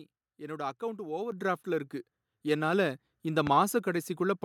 என்னோட அக்கவுண்ட் ஓவர்டிராஃப்ட்ல இருக்கு, என்னால இந்த மாசக் கடைசிக்குள்ள